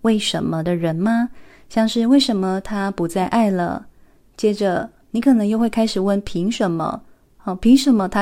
为什么的人吗？像是为什么他不再爱了？接着，你可能又会开始问凭什么？好，凭什么他